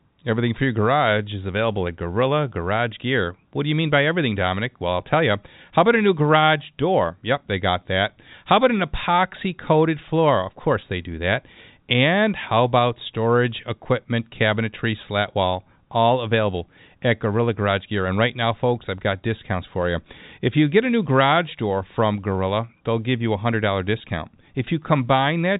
Everything for your garage is available at Gorilla Garage Gear. What do you mean by everything, Domenic? Well, I'll tell you. How about a new garage door? Yep, they got that. How about an epoxy coated floor? Of course, they do that. And how about storage equipment, cabinetry, slat wall? All available at Gorilla Garage Gear. And right now, folks, I've got discounts for you. If you get a new garage door from Gorilla, they'll give you a $100 discount. If you combine that